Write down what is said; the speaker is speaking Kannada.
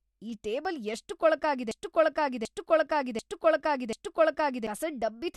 ಈ ಟೇಬಲ್ ‌ಎಷ್ಟ್ ಕೊಳಕಾಗಿದೆ, ಕಸದ್ ಡಬ್ಬಿ